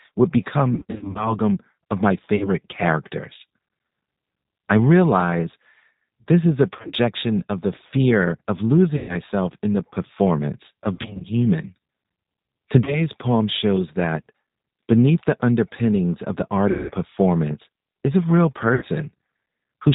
would become an amalgam of my favorite characters. I realize this is a projection of the fear of losing myself in the performance of being human. Today's poem shows that beneath the underpinnings of the art performance is a real person who